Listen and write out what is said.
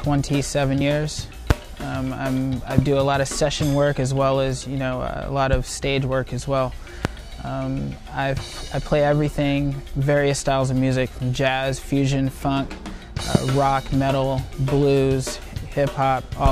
27 years. Um, i do a lot of session work as well as, you know, a lot of stage work as well. Um, i play everything, various styles of music, from jazz, fusion, funk, uh, rock, metal, blues, hip hop, all